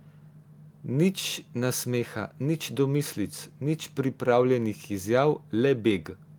Nič nasmeha, nič domislic, nič pripravljenih izjav, le beg.